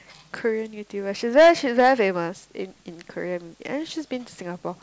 Korean YouTuber she's very she's very famous in in Korean and she's been Singapore